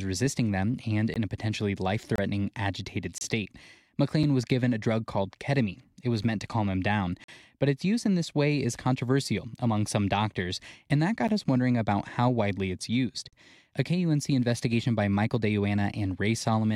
resisting them and in a potentially life threatening agitated state. McClain was given a drug called ketamine. It was meant to calm him down, but its use in this way is controversial among some doctors, and that got us wondering about how widely it's used. A KUNC investigation by Michael de Yoanna and Rae Solomon